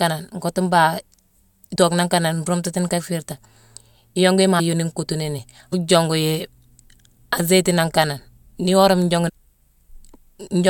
kanane nkottu mbangh tookh nangh kanane nruuntutini ka fiirta, iyongu imaati yune ikuutu nini, nfuu jongu yi a azéyiti nangh kanane. Nii worama njongu ni-njongu